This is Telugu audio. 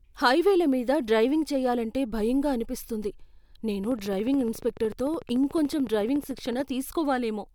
హైవేల మీద డ్రైవింగ్ చేయాలంటే భయంగా అనిపిస్తుంది, నేను డ్రైవింగ్ ఇన్స్ట్రక్టర్తో ఇంకొంచెం డ్రైవింగ్ శిక్షణ తీసుకోవాలేమో.